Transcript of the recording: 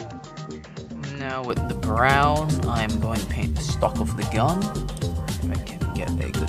Now with the brown, I'm going to paint the stock of the gun. If I can get a good